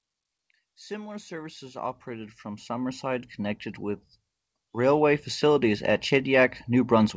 Similar services operated from Summerside connected with railway facilities at Shediac, New Brunswick.